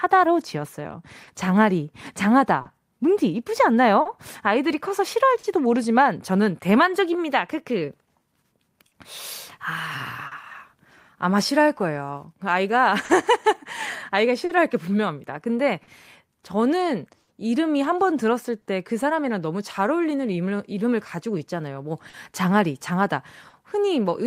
하다로 지었어요. 장하리, 장하다. 뭉디, 이쁘지 않나요? 아이들이 커서 싫어할지도 모르지만 저는 대만족입니다. 크크. 아. 아마 싫어할 거예요. 그 아이가, 아이가 싫어할 게 분명합니다. 근데 저는 이름이 한 번 들었을 때 그 사람이랑 너무 잘 어울리는 이름을, 이름을 가지고 있잖아요. 뭐 장아리, 장하다. 흔히 뭐